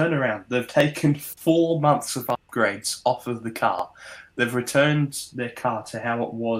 turnaround! They've taken four months of upgrades off of the car. They've returned their car to how it was